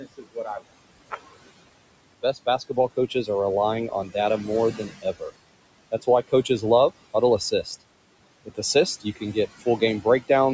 is what i want the best basketball coaches are relying on data more than ever that's why coaches love Hudl Assist with Assist, you can get full game breakdowns,